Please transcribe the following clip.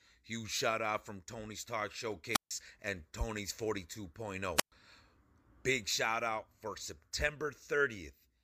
Huge shout out from Tony's Talk Showcase and Tony's 42.0. Big shout out for September 30th.